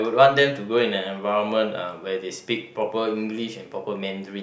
would want them to grow in an environment uh where they speak proper English and proper Mandarin